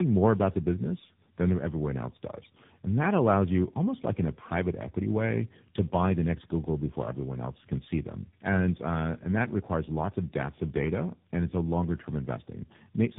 more about the business than everyone else does. And that allows you, almost like in a private equity way, to buy the next Google before everyone else can see them. And, uh, and that requires lots of depth of data, and it's a longer term investing.